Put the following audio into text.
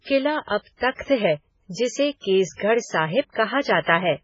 किला अब तख़्त है जिसे केसगढ़ साहिब कहा जाता है।